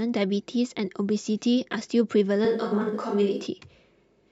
diabetes and obesity are still prevalent among the community